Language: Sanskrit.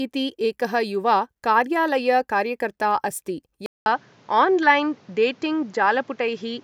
इति एकः युवा कार्यालय कार्यकर्ता अस्ति यः ओन्लैन् डेटिङ्ग् जालपुटैः